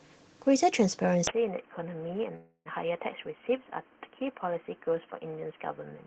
greater transparency in the economy and higher tax receipts are key policy goals for India's government